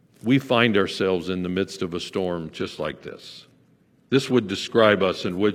we find ourselves in the midst of a storm just like this. This would describe us in which